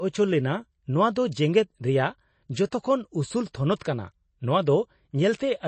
ᱚᱪᱚᱞᱮᱱᱟ ᱱᱚᱣᱟ ᱫᱚ ᱡᱮᱜᱮᱫ ᱨᱮᱭᱟᱜ ᱡᱚᱛᱚᱠᱷᱚᱱ ᱩᱥᱩᱞ ᱛᱷᱚᱱᱚᱛ ᱠᱟᱱᱟ ᱾ ᱱᱚᱣᱟ ᱫᱚ ᱧᱮᱞᱛᱮ